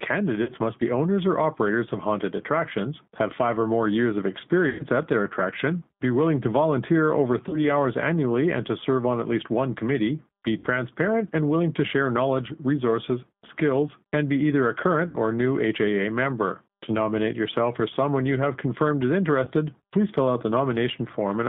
Candidates must be owners or operators of haunted attractions, have five or more years of experience at their attraction, be willing to volunteer over 30 hours annually and to serve on at least one committee, be transparent and willing to share knowledge, resources, skills, and be either a current or new HAA member. To nominate yourself or someone you have confirmed is interested, please fill out the nomination form in